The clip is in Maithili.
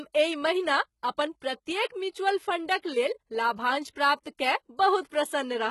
एहि महिना अपन प्रत्येक म्यूचुअल फंडक लेल लाभांश प्राप्त कय बहुत प्रसन्न